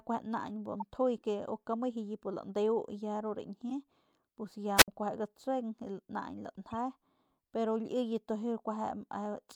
kueje bu ntjuy uk mejuye landeu ya ru rañjie y ya mu kueje gatsueng y naañ lanje pero liyet ndujuy me